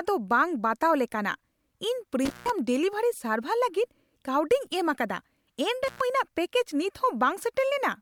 ᱫᱚ ᱵᱟᱝ ᱵᱟᱛᱟᱣ ᱞᱮᱠᱟᱱᱟᱜ ! ᱤᱧ ᱯᱨᱤᱢᱤᱭᱟᱢ ᱰᱮᱞᱤᱵᱷᱟᱨᱤ ᱥᱟᱨᱵᱷᱟᱨ ᱞᱟᱹᱜᱤᱫ ᱠᱟᱹᱣᱰᱤᱧ ᱮᱢ ᱟᱠᱟᱫᱟ, ᱮᱱᱨᱮᱦᱚᱸ ᱤᱧᱟᱹᱜ ᱯᱮᱠᱮᱡᱽ ᱱᱤᱛᱦᱚᱸ ᱵᱟᱝ ᱥᱮᱴᱮᱨ ᱞᱮᱱᱟ ᱾